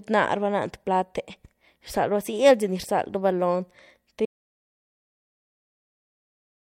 nah rava lany laán te plate’, rzal rava zëyly zy niz rzal raba lon, te